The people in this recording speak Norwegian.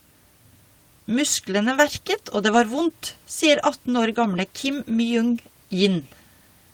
Musklene verket og det var vondt, sier 18 år gamle Kim Myung- jin.